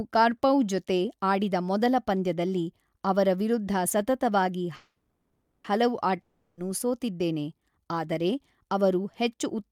Karpov ಜೊತೆ ಆಡಿದ ಮೊದಲ ಪಂದ್ಯದಲ್ಲಿ ಅವರ ವಿರುದ್ಧ ಸತತವಾಗಿ ಹಲವು ಆಟಗಳನ್ನು ಸೋತಿದ್ದೇನೆ, ಆದರೆ ಅವರು ಹೆಚ್ಚು